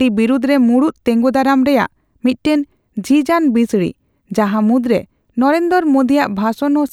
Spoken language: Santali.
ᱵᱤᱨᱩᱫᱷ ᱨᱮ ᱢᱩᱬᱩᱛ ᱛᱮᱸᱜᱳᱫᱟᱨᱟᱢ ᱨᱮᱭᱟᱜ ᱢᱤᱫᱴᱟᱝ ᱡᱷᱤᱡᱼᱟᱱ ᱵᱤᱥᱲᱤ ᱡᱟᱦᱟᱸ ᱢᱩᱫᱽᱨᱮ ᱱᱚᱨᱮᱱᱫᱚᱨᱚ ᱢᱳᱰᱤᱭᱟᱜ ᱵᱷᱟᱥᱚᱱ ᱦᱚᱸ